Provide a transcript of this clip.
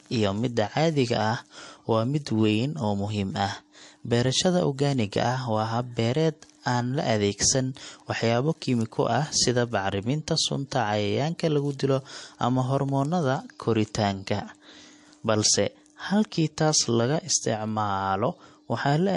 iyo midda caadiga ah waa mid weyn oo muhiim ah. Beerashada organiga ah waa hab beereed aan la adeegsan waxyaabo kiimiko ah sida bacriminta sunta cayayaanka lagu dilo ama hormoonada koritaanka, balse halkii taas laga isticmaalo waxaa la